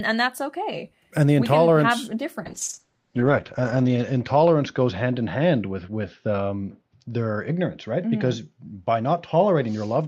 and that's okay and the intolerance we can have a difference you're right and the intolerance goes hand in hand with with um, their ignorance right mm-hmm. because by not tolerating your loved